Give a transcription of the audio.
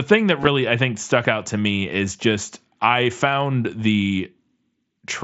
thing that really I think stuck out to me is just I found the